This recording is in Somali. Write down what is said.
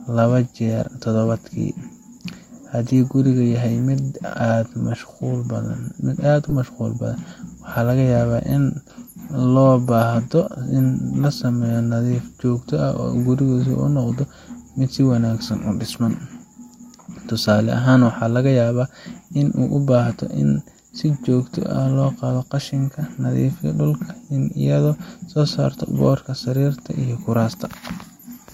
laba jeer toddobaadkii. Haddii gurigu yahay mid aad u mashquul badan, waxaa laga yaabaa in loo baahdo in la sameeyo nadiifin joogto ah si gurigu u noqdo mid si wanaagsan u dhisan. Tusaale ahaan, waxa laga yaabaa in aad u baahato in aad si joogto ah u qaaddo qashinka, u nadiifiso dhulka, iyo inaad ka saarto boodhka sariirta iyo kuraasta.